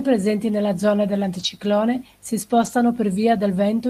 presenti nella zona dell'anticiclone si spostano per via del vento